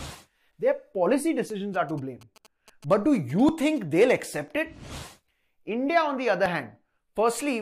Their policy decisions are to blame. But do you think they'll accept it? India, on the other hand, firstly,